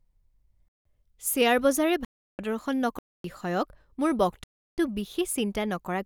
share বজাৰে প্ৰদৰ্শন নকৰা বিষয়ক মোৰ বক্তব্যটো বিশেষ চিন্তা নকৰাকৈ